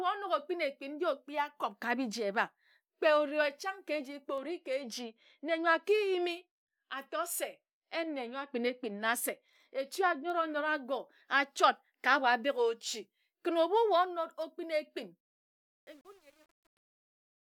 wae onok okpin ekpin okpia akob ka biji eba kpe wae chang ke eji kpe oji ke eji nne nyor akajimi ator se yin nne nyor akpin ekpin na se echi anore onore egor achord ka abor adeke ochi kin ebu wae onod okpin ekpin ngun nyi eje wud chnag ekpin ekpin se nne